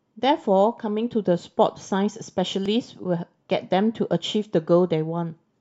therefore coming to the sport science specialist will get them to achieve the goal they want